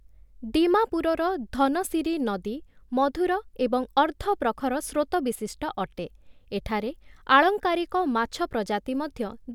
ଦୀମାପୁରର ଧନସୀରୀ ନଦୀ ମଧୁର ଏବଂ ଅର୍ଦ୍ଧପ୍ରଖର ସ୍ରୋତ ବିଶିଷ୍ଟ ଅଟେ । ଏଠାରେ ଆଳଙ୍କାରିକ ମାଛ ପ୍ରଜାତି ମଧ୍ୟ